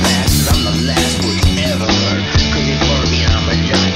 bastard. I'm the last word ever heard. Cause they burned me and I'm a nut.